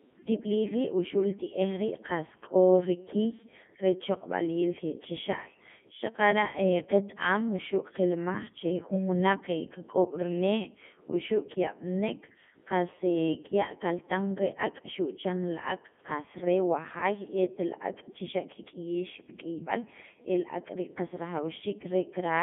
tib'iliil rii' wuxu' li tib'iliil rii' qas k'o rikiy re choq'ab'aliil chixa'l xaqara' qet- am wuxu' qilmaj che jun wunaq ke kik'ob' rinee' wuxu' kiyab'nek qas kiya' kaltan re ak', xu' chan li ak' qas re wa jaay et li ak' che xa' kik'iyix pi k'iyb'al el ak' rii' qas rajawxiik re karal